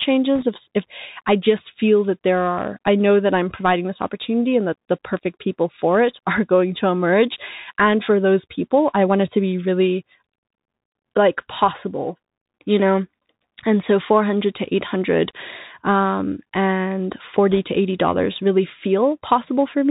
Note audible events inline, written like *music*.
changes. If if I just feel that there are, I know that I'm providing this opportunity and that the perfect people for it *laughs* are going to emerge. And for those people, I want it to be really like possible, you know and so 400 to 800 um, and 40 to 80 dollars really feel possible for